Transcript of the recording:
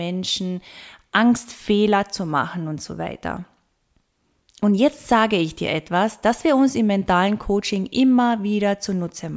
Menschen, Angst Fehler zu machen und so weiter. Und jetzt sage ich dir etwas, das wir uns im mentalen Coaching immer wieder zunutze